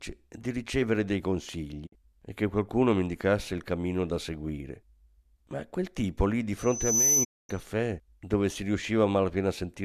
di ricevere dei consigli e che qualcuno mi indicasse il cammino da seguire. Ma quel tipo lì di fronte a me in caffè, dove si riusciva a malapena a sentire